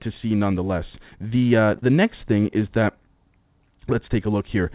to see nonetheless the uh, the next thing is that Let's take a look here.